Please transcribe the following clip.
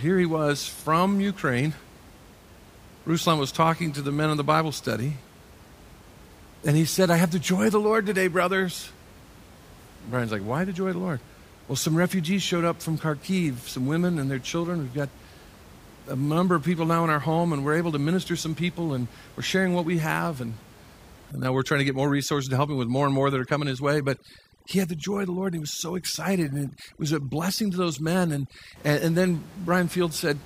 here he was from Ukraine. Ruslan was talking to the men in the Bible study. And he said, I have the joy of the Lord today, brothers. Brian's like, Why the joy of the Lord? Well, some refugees showed up from Kharkiv, some women and their children. We've got a number of people now in our home, and we're able to minister some people, and we're sharing what we have. And and now we're trying to get more resources to help him with more and more that are coming his way. But he had the joy of the Lord and he was so excited. And it was a blessing to those men. And, and, and then Brian Field said,